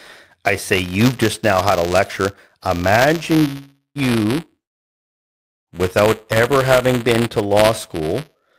I say you've just now had a lecture. Imagine you without ever having been to law school.